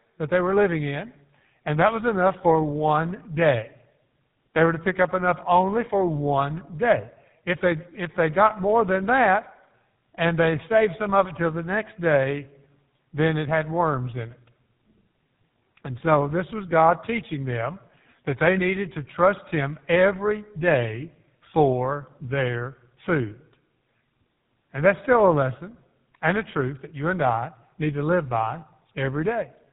that they were living in, and that was enough for one day. They were to pick up enough only for one day. If they, if they got more than that and they saved some of it till the next day, then it had worms in it. And so this was God teaching them that they needed to trust Him every day for their food. And that's still a lesson and a truth that you and I need to live by every day.